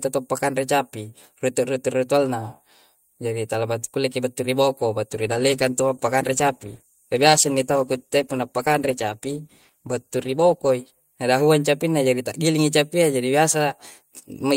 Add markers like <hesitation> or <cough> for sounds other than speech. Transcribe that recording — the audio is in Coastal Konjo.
toto pakanre capi, rete rete ritualna. Jari tala backule ki batu' ri boko batu ri dalekang co pakanre capi. <hesitation> biasa ni tawwa ko te puna pakan're capi batu ri' boko i, alahua capinna, jari tagiling i capia jadi biasa <hesitation>